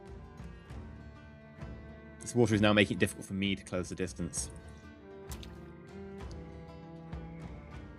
This water is now making it difficult for me to close the distance.